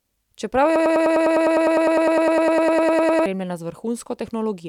Čeprav je opremljena z vrhunsko tehnologijo.